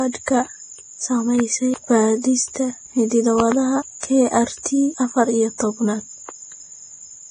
sameeya baadhista hidda-wadaha ee KRT afaar iyo tobaan.